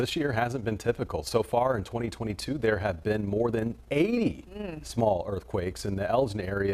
This year hasn't been typical. So far in 2022, there have been more than 80 mm. small earthquakes in the Elgin area.